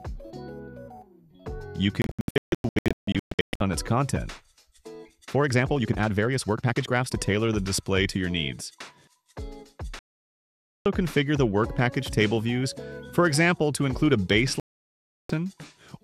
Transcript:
You can configure the widget's view based on its content. For example, you can add various work package graphs to tailor the display to your needs. configure the work package table views, for example, to include a baseline comparison,